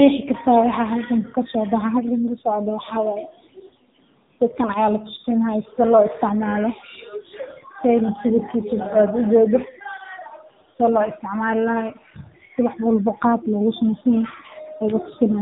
qeexi kartaa waxa halkan kasocdo waxa halkan kasocdo waxa waye dadkan ayaa latusi haaya sida loo isticmaalo sida wax kasta loogu suubini lahaaya ayaa latusi